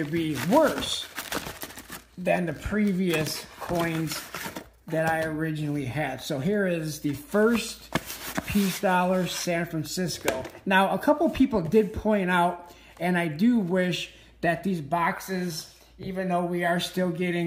be worse than the previous coins that I originally had. So here is the first Peace Dollar San Francisco. Now, a couple people did point out, and I do wish that these boxes even though we are still getting